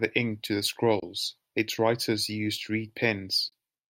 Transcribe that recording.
the ink to the scrolls, its writers used reed pens.